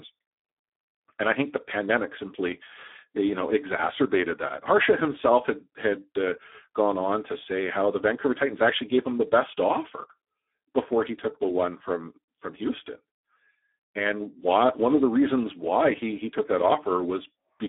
And I think the pandemic simply, eh, you know, exacerbated that. Harsha himself had had uh, gone on to say how the Vancouver Titans actually gave him the best offer before he took the one from from Houston and why one of the reasons why he he took that offer was